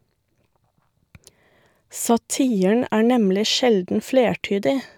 Satiren er nemlig sjelden flertydig.